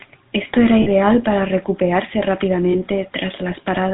Esto era ideal para recuperarse rápidamente tras las paradas